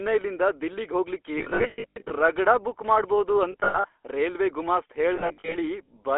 ಚೆನ್ನೈಲಿಂದ ದಿಲ್ಲಿಗ್ ಹೋಗ್ಲಿಕ್ಕಿ rail ticket ರಗಡ ಬುಕ್ ಮಾಡಭೌದ್ ಅಂತ ರೇಲ್ವೆ ಗುಮಾಸ್ತ್ ಹೇಳ್ದಾ ಕೇಳಿ